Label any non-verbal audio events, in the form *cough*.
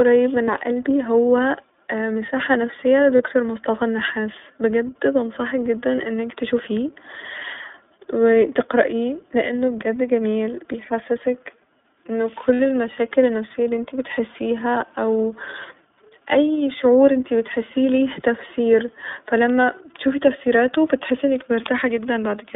قريب من ع قلبي هو *hesitation* مساحة نفسية لدكتور مصطفى النحاس ، بجد بنصحك جدا انك تشوفيه و *hesitation* تقرأيه لإنه بجد جميل بيحسسك إنه كل المشاكل النفسية الل انت بتحسيها او اي شعور انتي بتحسيه ليه تفسير فلما تشوفي تفسيراته بتحسي انك مرتاحة جدا بعد كده